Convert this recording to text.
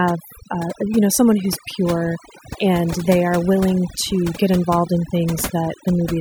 have. Uh, you know, someone who's pure and they are willing to get involved in things that the movie